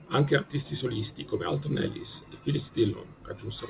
Anche artisti solisti come Alton Ellis e Phyllis Dillon raggiunsero